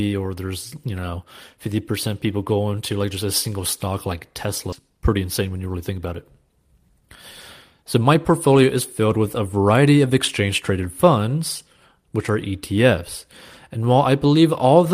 or there's you know 50% people go into like just a single stock like Tesla, pretty insane when you really think about it. So my portfolio is filled with a variety of exchange traded funds, which are ETFs. And while I believe all of